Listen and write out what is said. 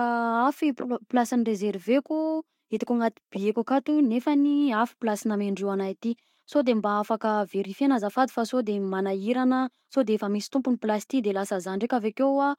karaha hafa i plasy norezerveko hitako agnaty billetko akato nefany hafa i plasy namendreo anahy ty sode mba afaka verifiena azafady fa sode manahiragna, sode efa misy tompony plasy ty de lasa zah ndraika avekeo a